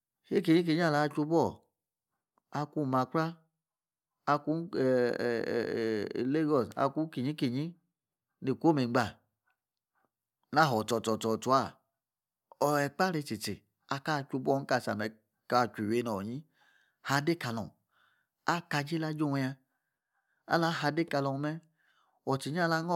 ikunyi ikinyi ala chui ibuor ikuni imakra, akuun eee ilagos. Akung ikinyi kinyi ni kuom eingba na hoor otso tso otusa. Eyi ekpari tsitsi akaa tchui ibuor ni kaa tsa me haa dei kalung baa kejei la jung ya. Ala haa dei kalung me otsi inyi a' la